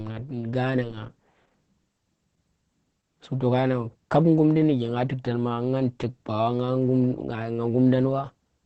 mbu zhum gane nga to kanama kap ngum ndi nduke nga tuktang wa nga ngum da wa